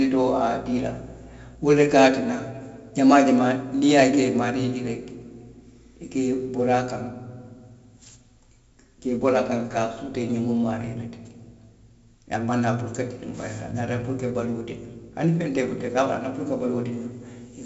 too a ye dii i la, wo le ye a tinna jamaa jamaa, niŋ i ye a je maario je rek i ke bori a kaŋ, ke bori a kaŋ ka a suutee ñiŋ mu n maario le ti, a maŋ naa puru a naata puru ka baluo dii n na, hani feŋ te i bulu a naata le puru ka baluo dii